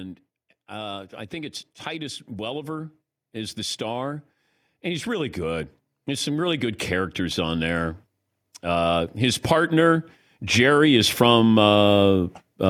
uh, I think it's Titus Welliver is the star, and he's really good. There's some really good characters on there. Uh, his partner Jerry is from uh, uh